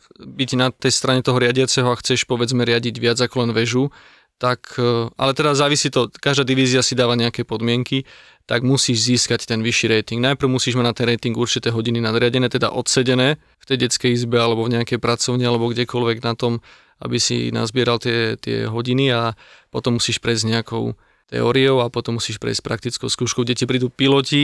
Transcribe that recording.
byť na tej strane toho riadiaceho a chceš povedzme riadiť viac ako len väžu, tak, eh, ale teda závisí to, každá divízia si dáva nejaké podmienky, tak musíš získať ten vyšší rating. Najprv musíš mať na ten rating určité hodiny nadriadené, teda odsedené v tej detskej izbe alebo v nejakej pracovne alebo kdekoľvek na tom, aby si nazbieral tie, tie hodiny a potom musíš prejsť nejakou teóriou a potom musíš prejsť praktickou skúškou. ti prídu piloti,